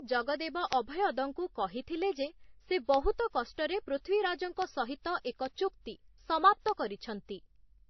ଜଗଦେବ ଅଭୟଦଙ୍କୁ କହିଥିଲେ ଯେ, ସେ ବହୁତ କଷ୍ଟରେ ପୃଥ୍ୱୀରାଜଙ୍କ ସହିତ ଏକ ଚୁକ୍ତି ସମାପ୍ତ କରିଛନ୍ତି ।